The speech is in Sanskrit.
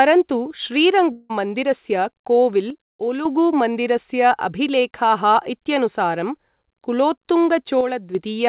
परन्तु श्रीरङ्गम् मन्दिरस्य कोविल् ओलुगु मन्दिरस्य अभिलेखाः इत्यनुसारं कुलोत्तुङ्गचोळद्वितीयः,